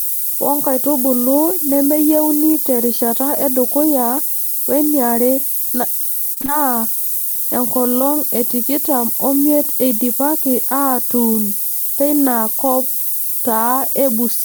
oo nkaitubulu nemeyieuni terishata edukuya we niare naa enkolong e tikitam o miet eidipaki aatuun teina kokop taa e Busia